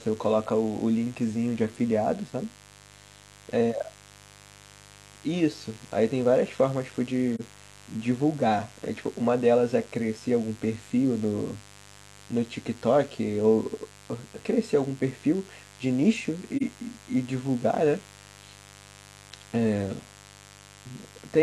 você coloca o, o linkzinho de afiliado, sabe? É, isso. Aí tem várias formas tipo, de divulgar. É, tipo, uma delas é crescer algum perfil no, no TikTok, ou ou crescer algum perfil de nicho e, e e divulgar, né? É,